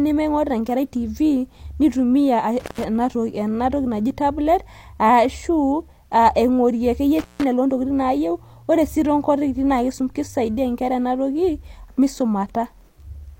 ning'orita enkerai tv ,nitumiya enatoki naaju tablet ashu ing'orie channels naayieu naakisaidia sii misumata.